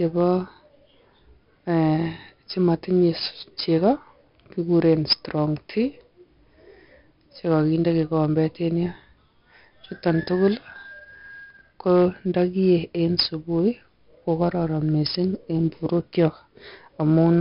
cheboo eeh chemotinye chekoo chekikuren strong tea chekokindee kikombet en yoon, chuton tukul kondokiyee en subui kokororon mising en borwekyok amun